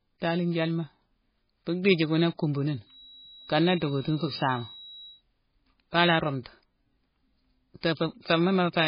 Talinjalma, fu dhiji kune na kumbuni, kan na dokutune fu saama, fala rumtu. Fé-fé-fé-me-me fé